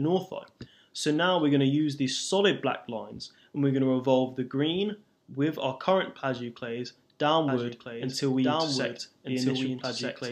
anorthite. So now we're going to use these solid black lines and we're going to evolve the green with our current plagioclase downward until we intersect the initial plagioclase